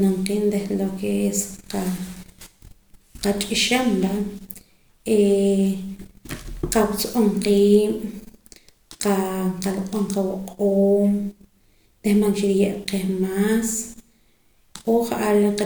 qiib' reh lo ke es qat'ixam va e qaso'om qiib' nqaloq'om qawoq'oom reh man cha nriye' qeh maas o ja'ar are'